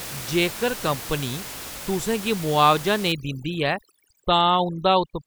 जेकर कंपनी तुसें गी मुआबजा नेईं दिंदी ऐ, तां उंʼदा